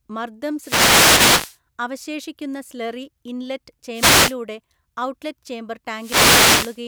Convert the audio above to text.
മർദ്ദം സൃഷ്ടിക്കുകയും അവശേഷിക്കുന്ന സ്ലറി ഇൻലെറ്റ് ചേമ്പറിലൂടെ ഔട്ട്ലെറ്റ് ചേംബർ ടാങ്കിലേക്ക് തള്ളുകയും